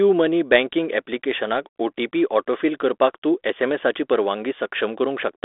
PayUmoney banking ऍप्लिकेशनाक OTP autofill करपाक तूं एसएमएसाची परवानगी सक्षम करूंक शकता?